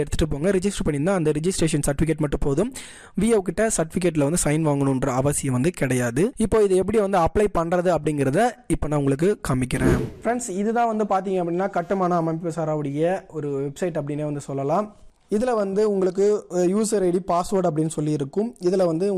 எடுத்துகிட்டு போங்க ரிஜிஸ்டர் பண்ணியிருந்தால் அந்த ரிஜிஸ்ட்ரேஷன் சர்டிஃபிகேட் மட்டும் போதும் விஓ கிட்ட சர்டிஃபிகேட்டில் வந்து சைன் வாங்கணுன்ற அவசியம் வந்து கிடையாது இப்போ இது எப்படி வந்து அப்ளை பண்ணுறது அப்படிங்கிறத இப்போ நான் உங்களுக்கு காமிக்கிறேன் ஃப்ரெண்ட்ஸ் இதுதான் வந்து பார்த்தீங்க அப்படின்னா கட்டுமான அமைப்பு சாராவுடைய ஒரு வெப்சைட் அப்படின்னே வந்து சொல்லலாம் இதில் வந்து உங்களுக்கு யூசர் ஐடி பாஸ்வேர்டு அப்படின்னு சொல்லி இருக்கும் இதில் வந்து